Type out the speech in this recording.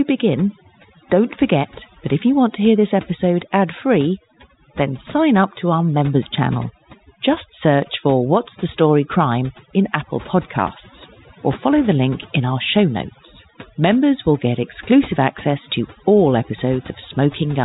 begin, don't forget that if you want to hear this episode ad free, then sign up to our members channel. Just search for What's the Story Crime in Apple Podcasts or follow the link in our show notes. Members will get exclusive access to all episodes of Smoking